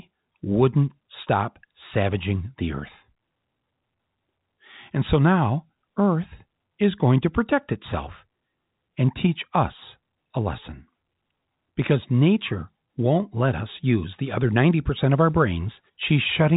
wouldn't stop savaging the earth. And so now, earth is going to protect itself and teach us a lesson. Because nature won't let us use the other 90% of our brains, she's shutting